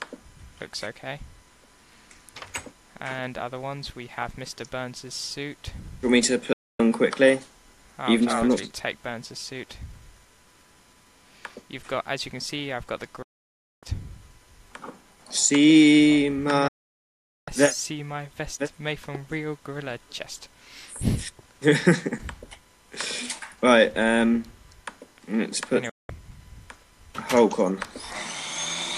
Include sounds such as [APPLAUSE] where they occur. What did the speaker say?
Looks okay. And other ones, we have Mr. Burns's suit. You want me to put on quickly? I'll Even just quickly not... take Burns's suit. You've got, as you can see, I've got the gorilla See my, vest, vest, see my vest, vest, made from real gorilla chest. [LAUGHS] right, um, let's put Hulk on.